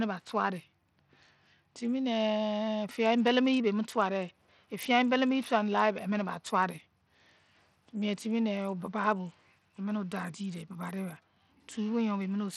ba tuwadei timi nei fiyai embele mo yi me emu tuwadei efiyai embele mo yi be emu tuwadei efiyai embele mo yi be emu tuwadei ne embele ai yeiba emiba tuwadei mietimi ne obiba bo emine odadide tuibe yon bo emine